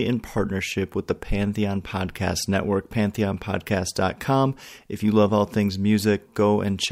in partnership with the Pantheon Podcast Network, pantheonpodcast.com. If you love all things music, go and check